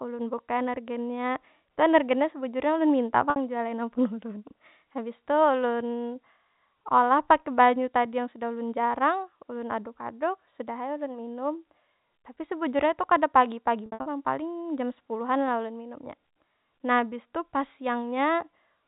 Ulun buka energennya, tu energennya sebujurnya ulun minta pang jua lain ampun ulun. Habis tu ulun olah pakai banyu tadi yang sudah ulun jarang, ulun aduk- aduk, sudah ai ulun minum. Tapi sebujurnya kada pagi- pagi banar pang, paling jam sepuluhan lah ulun minumnya. Nah, abis tu pas siangnya,